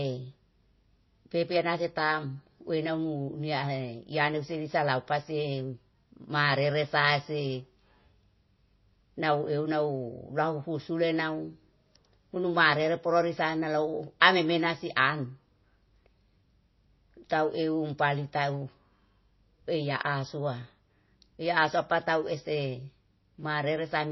pepe anase tam wenamu uniahe yane siri salau pase marere sasei nau euw nau raw husu lenau. Unu marere pororo sa nalou ame menasi an, tau euw pali tau eya ahsuwa. Eya ahsuwa patau ese marere sa